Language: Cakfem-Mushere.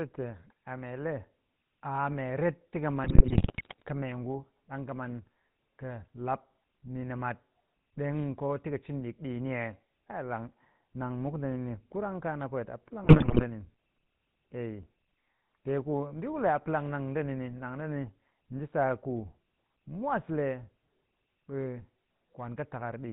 te a mee le, a a mee ret tika man ɗi kɨ meengu ɗang ka man kɨ lap ni nɨmat ɗeng koo tika cin ɗik ɗi yini ee? nang muk ndeni ni kurang kaa na pwet. A plang nang ndeni. Ei peeku, mbii ku le a plang nang ndeni ni nji sa a ku mwaslee ɓe kwaan kɨ takar ɗik.